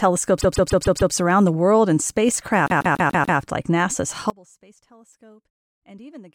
telescopes around the world and spacecraft like NASA's Hubble